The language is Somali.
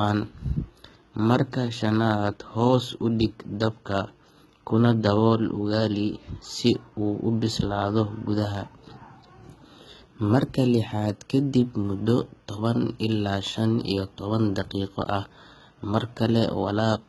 Marka shanaad, hoos u dhig dabka, kuna dabool ugali si uu u bislaado gudaha. Marka lixaad, kaddib muddo toban ilaa shan iyo toban daqiiqo ah, mar kale walaaq